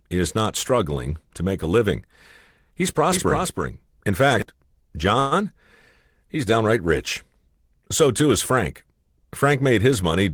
is not struggling to make a living. He's prospering. In fact, John, he's downright rich. So too is Frank. Frank made his money